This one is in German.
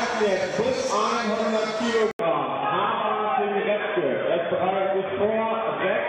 Zerkleck, bis 100 Kilogramm. die Repke. Es bereitet vor, weg